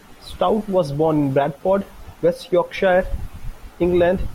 Stoute was born in Bradford, West Yorkshire, England